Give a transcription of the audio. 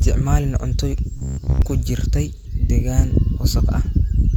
isticmaalin cunto ku jirtay deegaan wasakh ah.